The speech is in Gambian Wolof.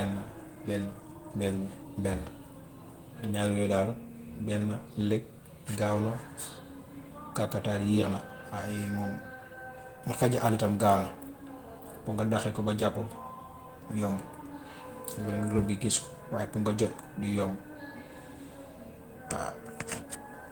benn benn benn benn. Ñaar yooyu daal benn lëg, gaaw na, kakataar yéex na, waa yooyu moom, moo xaji àll tam gaaw na pour nga dàqe ko ba jàpp ko yombut, yomb na di gis waaye pour nga jot ko du yomb waaw.